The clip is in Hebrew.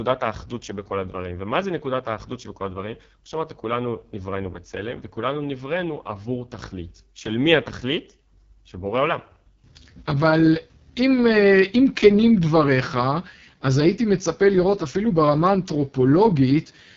נקודת האחדות שבכל הדברים. ומה זה נקודת האחדות שבכל הדברים? כמו שאמרת, כולנו נבראנו בצלם, וכולנו נבראנו עבור תכלית. של מי התכלית? של בורא עולם. אבל אם, אה, אם כנים דבריך, אז הייתי מצפה לראות אפילו ברמה האנתרופולוגית,